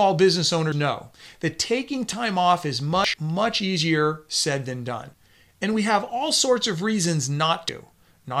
business know that taking time off is much, much easier said than done. And we have all sorts of reasons not to. Not